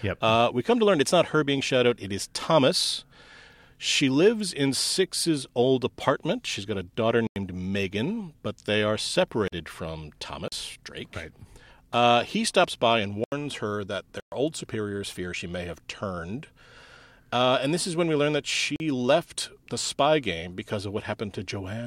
Yep. Uh, we come to learn it's not her being shadowed, it is Thomas. She lives in Six's old apartment. She's got a daughter named Megan, but they are separated from Thomas Drake. Right. Uh, he stops by and warns her that their old superiors fear she may have turned uh, and this is when we learn that she left the spy game because of what happened to Joanne